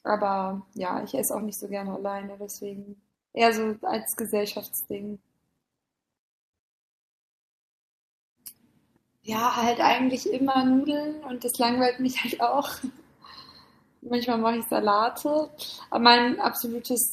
aber ja, ich esse auch nicht so gerne alleine, deswegen eher so als Gesellschaftsding. Ja, halt eigentlich immer Nudeln und das langweilt mich halt auch. Manchmal mache ich Salate. Aber mein absolutes